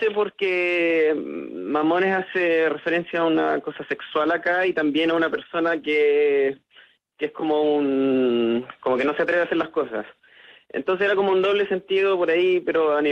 porque Mamones hace referencia a una cosa sexual acá y también a una persona que, que es como un como que no se atreve a hacer las cosas. Entonces era como un doble sentido por ahí, pero a